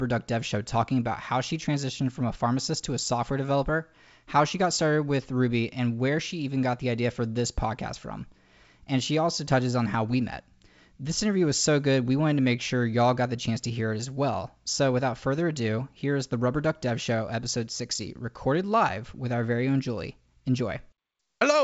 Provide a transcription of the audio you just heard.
Duck Dev Show talking about how she transitioned from a pharmacist to a software developer, how she got started with Ruby, and where she even got the idea for this podcast from. And she also touches on how we met. This interview was so good, we wanted to make sure y'all got the chance to hear it as well. So without further ado, here is the Rubber Duck Dev Show, episode 60, recorded live with our very own Julie. Enjoy. Hello